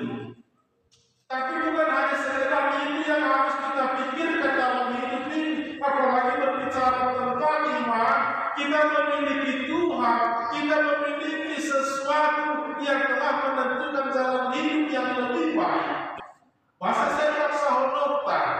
begitu tapi bukan hanya sekedar itu yang harus kita pikirkan dalam hidup ini apalagi berbicara tentang iman kita memiliki Tuhan kita memiliki sesuatu yang telah menentukan jalan hidup yang lebih baik masa saya tak sahur nota